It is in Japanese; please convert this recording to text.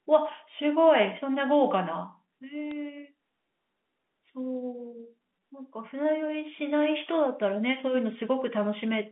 わ、すごい。そんな豪華な。へえ、そう。なんか船酔いしない人だったらね、そういうのすごく楽しめ